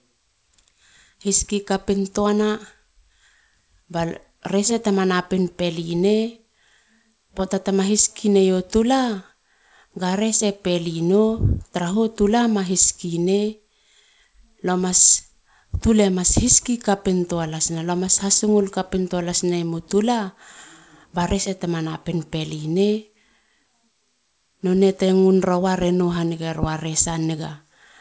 Hiski kapintuana ba rese tema napin ppeline. poata tema hiski neyo tula. ga rese pelino. taraha tula ma hiski nei. lo mas. tule mas hiski kapin tua lasina. lue mas hasungul kapintua las neiemu tula ba rese tema napin pelinei. nonei te ngu neroa re noe ro a rese a niga.